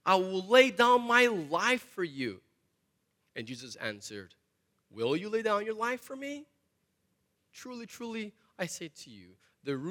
I will lay down my life for you. And Jesus answered, Will you lay down your life for me? Truly, truly, I say to you, the